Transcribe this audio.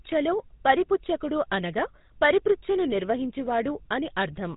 పరిపుచ్ఛకుడు అనగా పరిపృచ్ఛను నిర్వహించువాడు అని అర్థం.